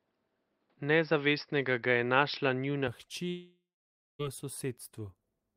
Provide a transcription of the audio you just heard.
Nezavestnega ga je našla njuna hči, v sosedstvu.